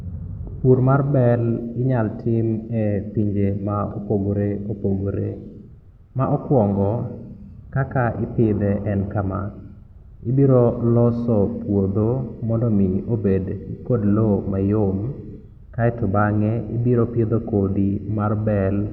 Pur mar bel inyal tim e pinje ma opogore opogore. Ma okuongo, kaka ipidhe en kama, ibiro loso puodho mondo omi obed kod lo mayom kaeto bang'e ibiro pidho kodhi mar bel